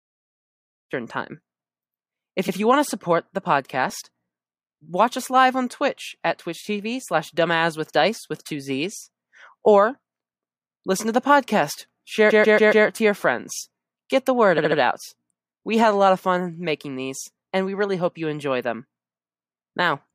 at 6 p.m. Eastern Time. If you want to support the podcast, watch us live on Twitch at twitch.tv slash dumbass with dice with two Z's, or Listen to the podcast, share it to your friends, get the word out. We had a lot of fun making these, and we really hope you enjoy them. Now,